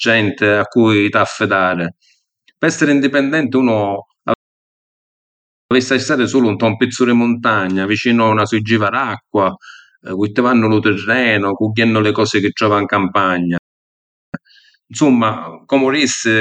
genti a cu’ t’affidari. Pi essiri indipendenti unu avissi stari sulu nta un pizzu di muntagna, vicinu ‘na surgiva d’acqua, cultivannu lu tirrenu o cugghiennu li cosi chi trova ‘n campagna. ‘Nzumma, comu dissi